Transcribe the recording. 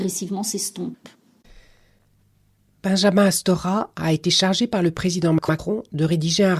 progressivement s'estompe. Benjamin Astora a été chargé par le président Macron de rédiger un